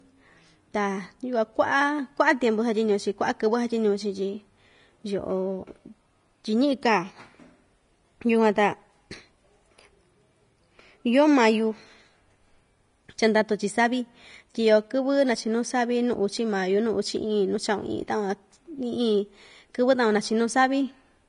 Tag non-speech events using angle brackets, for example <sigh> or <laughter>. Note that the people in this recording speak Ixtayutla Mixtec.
ta yukuan kuaꞌa kuaꞌa tiempu satyiñu‑chi kuaꞌa kɨvɨ satyiñu‑chi tyi yoꞌo tyi ñiꞌi kaa <noise> yukuan ta yoo mayu cha ndatu‑chi savi tyi iyo kɨvɨ nachinu savi nuu uchi mayu nuu uchi iin nuu chaꞌun iin takuan iin iin kɨvɨ takuan nachinu savi.